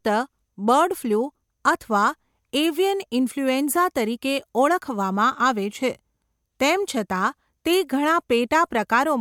'bird flu' avian 'એવિયન ઈન્ફલ્યુએન્ઝા' તરીકે ઓળખવામાં આવે છે, તેમ છતાં તે ઘણા પેટા પ્રકારોમાંથી